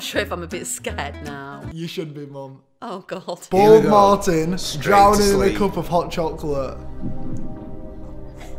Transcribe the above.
sure if I'm a bit scared now. You should be, Mum. Oh, God. Bald go. Martin Straight drowning in a cup of hot chocolate.